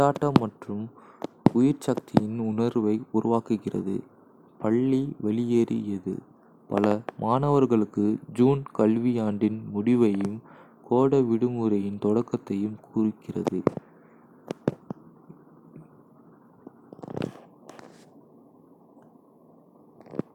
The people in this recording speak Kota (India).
கொண்டாட்டம் மற்றும் உயிர்ச்சக்தியின் உணர்வை உருவாக்குகிறது. பள்ளி வெளியேறியது பல மாணவர்களுக்கு, ஜூன் கல்வியாண்டின் முடிவையும் கோடை விடுமுறையின். தொடக்கத்தையும் குறிக்கிறது.